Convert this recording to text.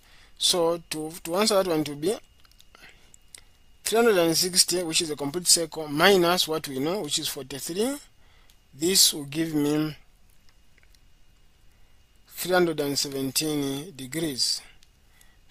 So to, to answer that one to be 360, which is a complete circle, minus what we know, which is 43. This will give me 317 degrees.